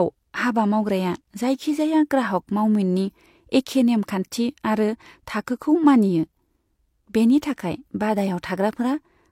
हाबा मावग्राया जाइखि जाया ग्राहक मावमिननि एखे नेमखान्थि आरो थाखोखौ मानियो, बेनि थाखाय बादायाव थाग्राफोरा